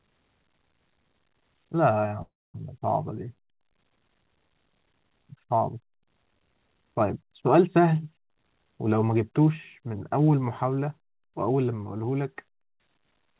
لا يا عم صعبة دي صعب طيب سؤال سهل ولو ما جبتوش من أول محاولة وأول لما أقوله لك